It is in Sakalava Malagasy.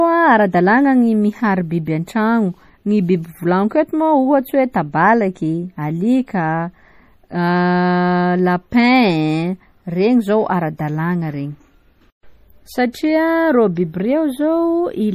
aloha, ara-dàlagna gny mihary biby an-tragno, gny biby volagniko eto moa ohatsy hoe: tabalaky, alika, lapin, regny zô ara-dàlagna regny; satria reo biby reo zô